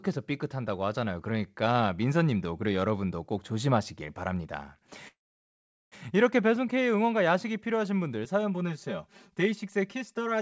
삐끗한다고 하잖아요. 그러니까 민서님도 그리고 여러분도 꼭 조심하시길 바랍니다. 이렇게 배송 K의 응원과 야식이 필요하신 분들 사연 보내주세요. 데이식스의 키스터 라디오 홈페이지 바로 배송